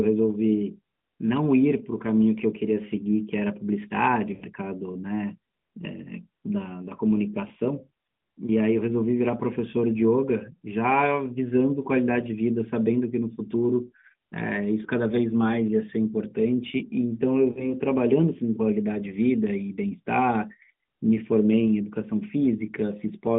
resolvi não ir para o caminho que eu queria seguir, que era a publicidade, mercado, né, eh, da, da comunicação, E aí eu resolvi virar professor de yoga, já visando qualidade de vida, sabendo que no futuro eh, isso cada vez mais ia ser importante. E então eu venho trabalhando com qualidade de vida e bem-estar. Me formei em educação física, fiz pós